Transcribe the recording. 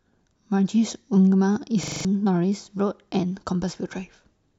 Majlis Ugama Islam Norris Road and Compassvale Drive